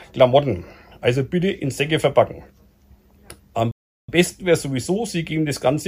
Klamotten. Also bitte in Säcke verpacken. Am besten wäre sowieso, Sie geben das Ganze